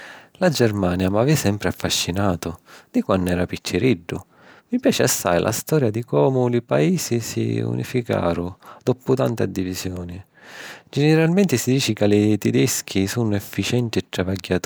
La Germania m'ha sempri affascinatu di quannu era picciriddu. Mi piaci assai la storia di comu li paisi si unificaru doppu tanta divisioni. Giniralmenti si dici ca li tidischi sunnu efficenti e travagghiaturi,